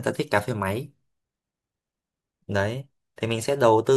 ta thích cà phê máy đấy thì mình sẽ đầu